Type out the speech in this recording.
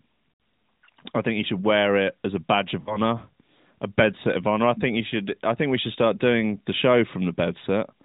I think he should wear it as a badge of honor, a set of honor. I think he should. I think we should start doing the show from the set.